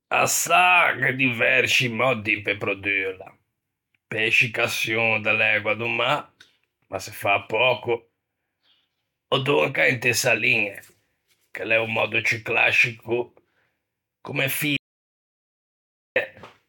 A sâ gh'é diversci mòddi de produla, pe escicaçion de l'ægua do mâ - ma se fa pöco - ò donca inte saliñe, che l'é o mòddo ciù clascico, comme fïse